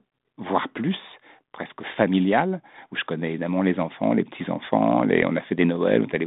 voire plus, presque familial, où je connais évidemment les enfants, les petits-enfants, les... on a fait des Noëls, on est allé